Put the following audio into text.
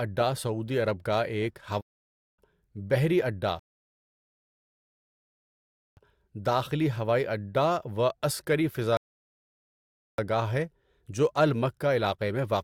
اڈا Saudi Arab کا ایک ہوائی بحری اڈا، داخلی ہوائی اڈا و عسکری فضاگاہ ہے جو المکہ علاقہ میں واقع